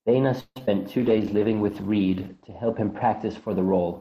Bana spent two days living with Read to help him practise for the role.